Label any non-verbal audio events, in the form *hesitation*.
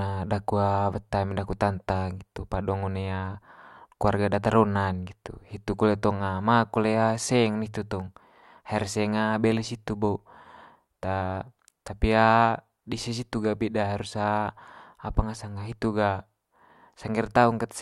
ne daku *hesitation* weta *unintelligible* daku tanta nggitu padong one *hesitation* keluarga data rona'n nggitu hitu kole tong *hesitation* manga kole tong *hesitation* seng ne hitu tong. Haer seng *hesitation* belis hitu bo, ta- tapi *hesitation* dise situ ga beda harus *hesitation* apa ngasang ga hitu ga sangge'r taung ket